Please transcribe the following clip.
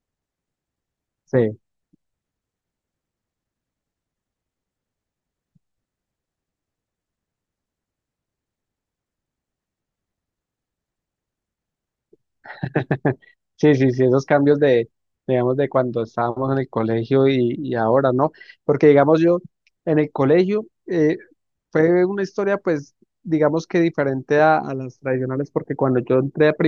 Sí. Sí, sí, sí, esos cambios de, digamos, de cuando estábamos en el colegio y, y ahora, ¿no? Porque, digamos, yo en el colegio eh, fue una historia, pues, digamos que diferente a, a las tradicionales, porque cuando yo entré a